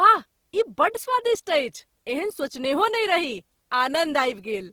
वाह! ई बड़ स्वादिष्ट अछि, एहन सोचनेहो नहि रही। आनन्द आबि गेल।